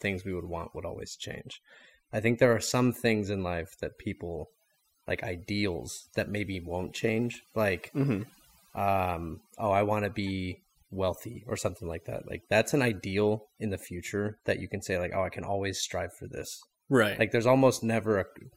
things we would want would always change. I think there are some things in life that people like ideals that maybe won't change. Like, mm-hmm. um, oh, I want to be wealthy or something like that. Like that's an ideal in the future that you can say like, oh, I can always strive for this. Right. Like there's almost never a.